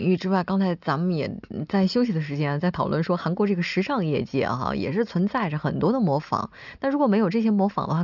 域之外，刚才咱们也在休息的时间在讨论说，韩国这个时尚业界哈也是存在着很多的模仿。那如果没有这些模仿的话，